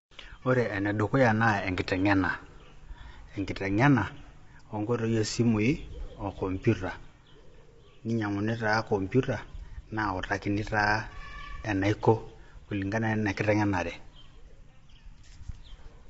Ore enedukuya naa enkiteng'ena, enkiteng'ena oo nkoitoi o simui o computer. Ninyang'uni taa computer nautakini taa enaiko kulingana anaa enkiteng'enare.